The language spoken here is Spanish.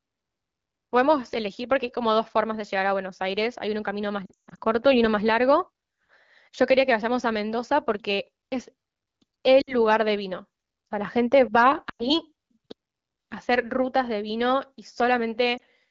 Podemos elegir porque hay como dos formas de llegar a Buenos Aires. Hay un camino más, más corto y uno más largo. Yo quería que vayamos a Mendoza porque es el lugar de vino. O sea, la gente va ahí a hacer rutas de vino y solamente